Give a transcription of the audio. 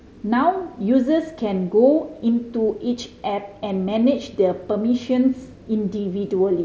now users can go into each app and manage the permissions individually